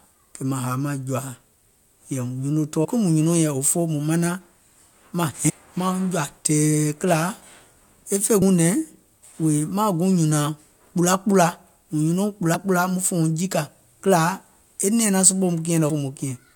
kɛ̀ ngàà maŋ hȧwa mȧŋ jɔ̀ȧȧ, yɛ̀ì mùŋ nyuno tɔɔɔ̀, kiìŋ mùŋ nyùnoùŋ yɛi, mùŋ nyùnoùŋ yɛi òfoo mùŋ manaŋ maŋ hɛiŋ mauŋ jɔ̀ȧ tɛ̀ɛ̀ kìlà, e fè guùŋ nɛ̀ŋ wèè mauŋ guùŋ nyùnȧŋ kpùlakpùla, mùŋ nyùnouŋ kpùlakpùla muŋ fòuŋ jikȧ, kìlȧ e nɛ̀ɛŋ naŋ sòpoò woum kiɛ̀ŋ lɛ fò muiŋ kiɛ̀ŋ,